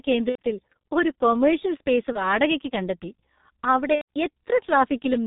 കേന്ദ്രത്തില്‍ ഒരു commercial space വാടകയ്‌ക്ക് കണ്ടെത്തി, അവിടെ എത്ര ട്രാഫിക്കിലും